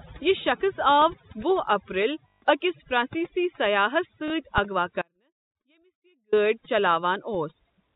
یہِ شخٕص آو وُہ اپریل أکِس فرانسیسی سیاحَس سۭتۍ اغوا گٲڈۍ چلاوان اوس ۔